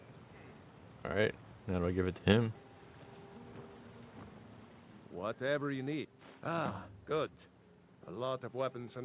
Alright, now do I give it to him? Whatever you need. Ah, good. A lot of weapons and